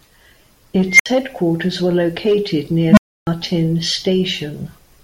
Its headquarters were located near Tin Station.